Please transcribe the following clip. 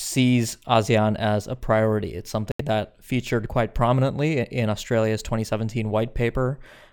sees ASEAN as a priority. It's something that featured quite prominently in Australia's 2017 white paper